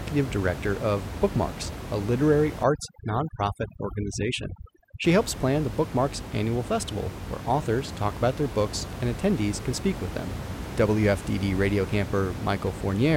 director of Bookmarks, a literary arts nonprofit organization. She helps plan the Bookmarks annual festival, where authors talk about their books and attendees can speak with them. WFDD radio camper Michael Fournaier